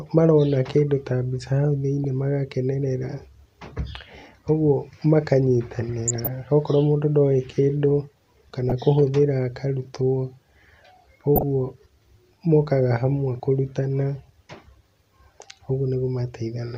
marona kĩndũ ta mbica hau thĩiniĩ magakenerera koguo makanyitanĩra, okorwo mũndũ ndoĩ kĩndũ, kana kũhũthĩra akarutwo, ũguo mokaga hamwe kũrutana, ũguo nĩguo mateithanagia.